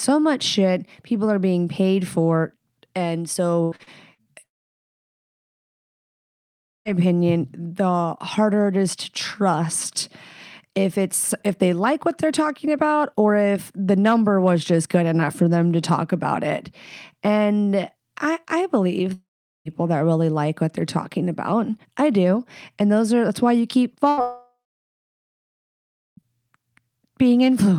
So much shit people are being paid for. And so opinion, the harder it is to trust if it's if they like what they're talking about or if the number was just good enough for them to talk about it. And I, I believe people that really like what they're talking about. I do. And those are that's why you keep following being